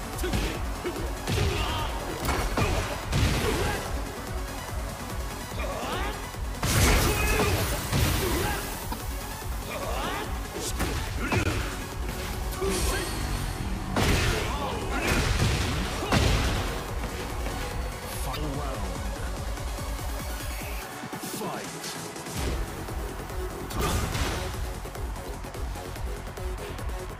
round. Fight.